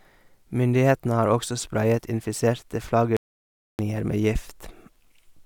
Myndighetene har også sprayet infiserte flaggermuskolonier med gift.